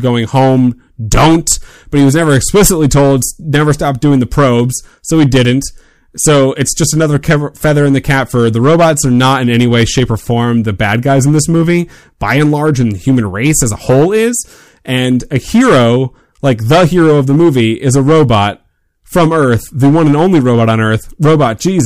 going home, don't, but he was never explicitly told, never stop doing the probes, so he didn't. So it's just another feather in the cap for the robots are not in any way, shape, or form the bad guys in this movie, by and large, and the human race as a whole is. And a hero, like the hero of the movie, is a robot from Earth, the one and only robot on Earth, Robot